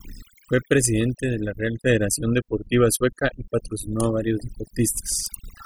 Fue presidente de la Real Federación Deportiva Sueca y patrocinó a varios deportistas.